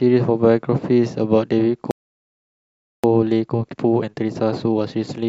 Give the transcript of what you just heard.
series of biographies about David Kwo Loy Keng Foo and Teresa Hsu was recently